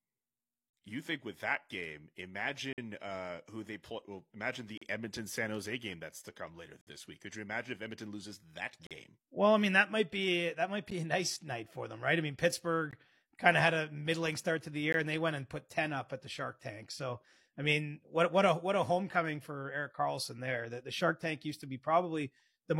You think with that game, imagine uh, who they pl- well, imagine the Edmonton San Jose game that's to come later this week. Could you imagine if Edmonton loses that game? Well, I mean that might be that might be a nice night for them, right? I mean Pittsburgh kind of had a middling start to the year, and they went and put ten up at the Shark Tank. So, I mean, what what a what a homecoming for Erik Karlsson there. That the Shark Tank used to be probably the